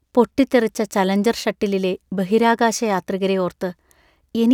പൊട്ടിത്തെറിച്ച Challenger ഷട്ടിലിലെ ബഹിരാകാശയാത്രികരെ ഓർത്ത്